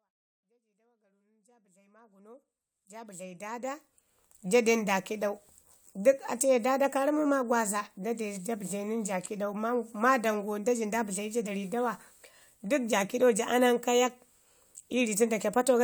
ja ji dawa ganu nən ja bədlayi maaguno, ja bədlayi dada, ja den nda kiɗau, dək atu ye dada ka ramo ma gwaza nda de ja bədle nən ja kiɗau, maadango nda jin nda bədle ja da zi dawa dək jo kiɗau, ja aman kayak iiri tən dake patau